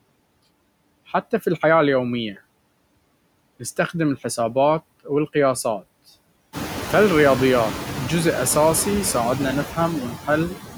حتى في الحياة اليومية نستخدم الحسابات والقياسات، فالرياضيات جزء أساسي يساعدنا نفهم ونحل